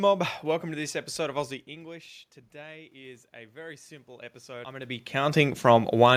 mob. Welcome to this episode of Aussie English. Today is a very simple episode. I'm going to be counting from 1